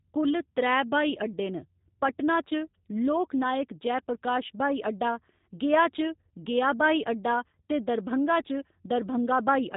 कुल त्रै ब्हाई अड्डे न, पटना च लोक नायक जयप्रकाश ब्हाई अड्डा, गया च गया ब्हाई अड्डा ते दरभंगा च दरभंगा ब्हाई